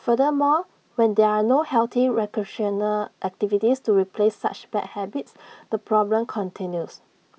furthermore when there are no healthy recreational activities to replace such bad habits the problem continues